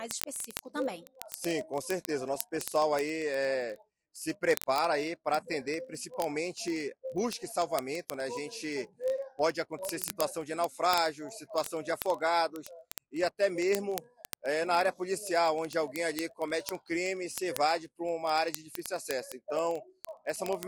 mais específico também. Sim, com certeza. Nosso pessoal aí é, se prepara aí para atender, principalmente busca e salvamento, né? A gente pode acontecer situação de naufrágio, situação de afogados e até mesmo é, na área policial, onde alguém ali comete um crime e se evade para uma área de difícil acesso. Então, essa